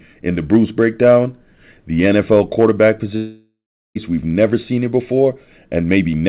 in the Bruce breakdown, the NFL quarterback position we've never seen it before and maybe